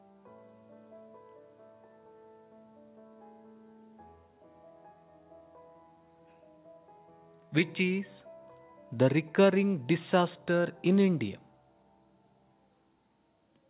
which is the recurring disaster in India.